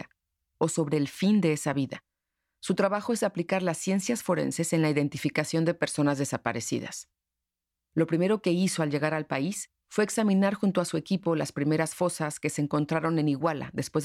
o sobre el fin de esa vida. Su trabajo es aplicar las ciencias forenses en la identificación de personas desaparecidas. Lo primero que hizo al llegar al país fue examinar junto a su equipo las primeras fosas que se encontraron en Iguala después